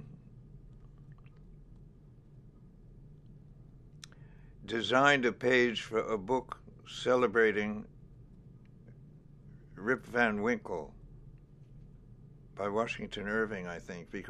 designed a page for a book celebrating Rip Van Winkle by Washington Irving, I think, because